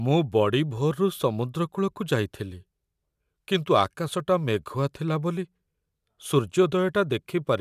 ମୁଁ ବଡ଼ିଭୋରରୁ ସମୁଦ୍ରକୂଳକୁ ଯାଇଥିଲି, କିନ୍ତୁ ଆକାଶଟା ମେଘୁଆ ଥିଲା ବୋଲି, ସୂର୍ଯ୍ୟୋଦୟଟା ଦେଖିପାରିଲିନି